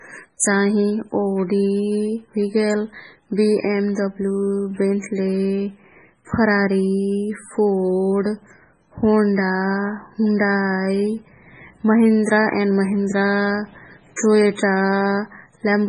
चाहिँ ओडी हुइगेल BMW, Bentley, Ferrari, Ford, Honda, Hyundai, Mahindra and Mahindra, टोयटा,